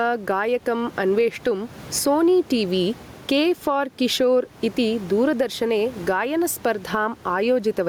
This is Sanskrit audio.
गायकम् अन्वेष्टुं Sony TV. K for Kishore इति दूरदर्शने गायनस्पर्धाम् आयोजितवती।